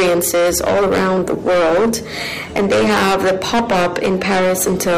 experiences all around the world. And they have the pop-up in Paris until